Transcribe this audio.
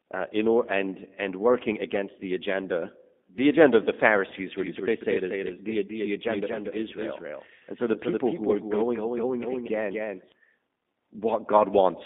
uh, in or, and, and working against the agenda, the agenda of the Pharisees, really, but they say it is the, the, the agenda of Israel. And so the people who are going, going against what God wants,